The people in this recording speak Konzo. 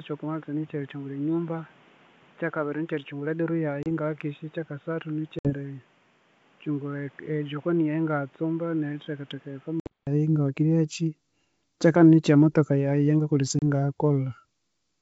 ekyokubanza nikyerikyungulha enyumba, ekyakabiri nikyerikyunguha e diru yayi ingayakesya, ekyakasathu nikyeri kyungulha eri- ejokoni yayi ingayatsumba nerithekera e family yayi ngabakiryakyi, ekyakani nikyemotoka yayi eyangakoleya ingayakolha